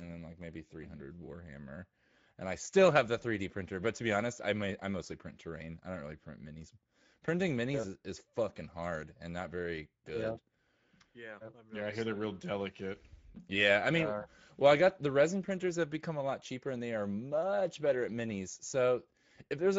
and then like maybe three hundred Warhammer and I still have the 3D printer. But to be honest, I may, I mostly print terrain. I don't really print minis. Printing minis yeah. is, is, fucking hard and not very good. Yeah, yeah, yeah I hear they're real delicate. Yeah, I mean, uh, well, I got the resin printers have become a lot cheaper and they are much better at minis. So if there's